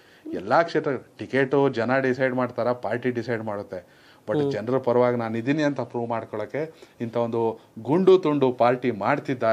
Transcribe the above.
ಎಲ್ಲಾ ಕ್ಷೇತ್ರ ಟಿಕೆಟು ಜನ ಡಿಸೈಡ್ ಮಾಡ್ತಾರ ಪಾರ್ಟಿ ಡಿಸೈಡ್ ಮಾಡುತ್ತೆ ಬಟ್ ಜನರ ಪರವಾಗಿ ನಾನು ಇದೀನಿ ಅಂತ ಪ್ರೂವ್ ಮಾಡ್ಕೊಳ್ಳೋಕ್ಕೆ ಇಂಥ ಒಂದು ಗುಂಡು ತುಂಡು ಪಾರ್ಟಿ ಮಾಡ್ತಿದ್ದಾರೆ